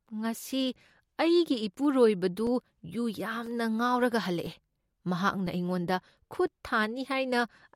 ꯉꯁꯤ ꯑꯩꯒꯤ ꯏꯄꯨꯔꯣꯏꯕꯗꯨ ꯌꯨ ꯌꯥꯝꯅ ꯉꯥꯎꯔꯒ ꯍꯜꯂꯛꯑꯦ꯫ ꯃꯍꯥꯛꯅ ꯑꯩꯉꯣꯟꯗ ꯈꯨꯠ ꯊꯥꯅꯤ ꯍꯥꯏꯅ